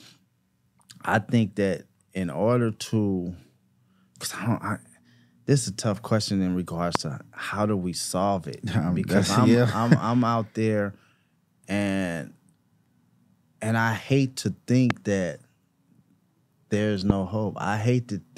I think that in order to, because I don't, I, this is a tough question in regards to how do we solve it? Um, because I'm, yeah. I'm, I'm out there, and and I hate to think that there's no hope. I hate to